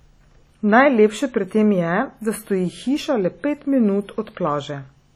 Najlepše pri tem je, da stoji hiša le pet minut od plaže ...